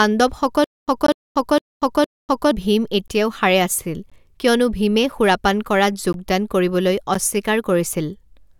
পাণ্ডৱসকল ভীম এতিয়াও সাৰে আছিল কিয়নো ভীমে সুৰাপান কৰাত যোগদান কৰিবলৈ অস্বীকাৰ কৰিছিল।